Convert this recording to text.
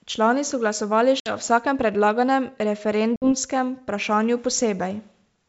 Člani so glasovali o vsakem predlaganem referendumskem vprašanju posebej.